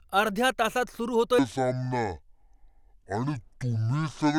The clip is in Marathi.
अर्ध्या तासात सुरु होतोय सामना. आणि तुम्ही सगळे